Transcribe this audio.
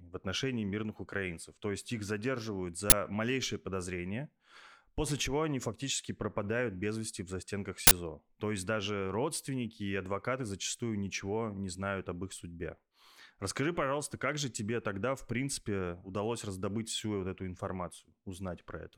в отношении мирных украинцев. То есть их задерживают за малейшие подозрения – После чего они фактически пропадают без вести в застенках СИЗО. То есть даже родственники и адвокаты зачастую ничего не знают об их судьбе. Расскажи, пожалуйста, как же тебе тогда, в принципе, удалось раздобыть всю вот эту информацию, узнать про это?